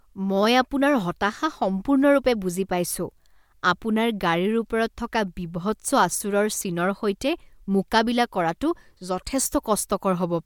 মই আপোনাৰ হতাশা সম্পূৰ্ণৰূপে বুজি পাইছো। আপোনাৰ গাড়ীৰ ওপৰত থকা বীভৎস আচোঁৰৰ চিনৰ সৈতে মোকাবিলা কৰাটো যথেষ্ট কষ্টকৰ হ'ব